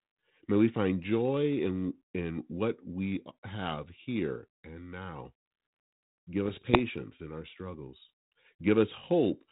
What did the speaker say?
May we find joy in, in what we have here and now. Give us patience in our struggles. Give us hope